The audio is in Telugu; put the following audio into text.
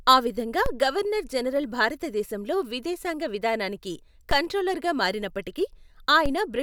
ఆ విధంగా గవర్నర్ జనరల్ భారతదేశంలో విదేశాంగ విధానానికి కంట్రోలర్గా మారినప్పటికీ, ఆయన